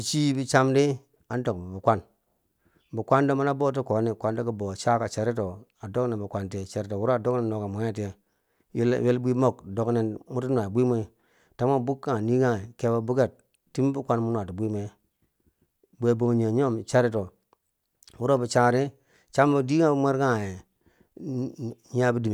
chi bi cham di an dok bo bi kwam, bi kwando mani bou ti kone, bi kwanm tibo chaka chari to wo a dok nen bi mwenghe tiyeu wo adok nen noka mwege tiye ywelbwi mok dok neen moti nuwai bwimwi mwi mo balk kanghe nii kanghe, kebo bi buker timi bi kwame mo nuwa ti chike ye bwebangjinghe nyimon charito wuro bi chari, chambo diye kanghe bi mwe kanghe nyabi